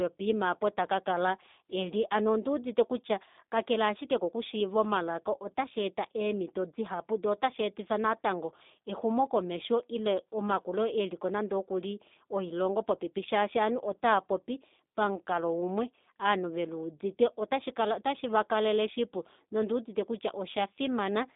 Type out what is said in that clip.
yopoima aapo takakala eli ano onduudite kutya kakele ashike kokushiiva omalaka otasheeta eemito dihapu shoo otasheetifa natango exumokomesho ile omakulo eliko nande okuli oilongo popepi shaashi ovanhu otava popi pamukalo umwe ovanhu veluudite otashikala otashivakalele shipu nonduudite kutya oshafimana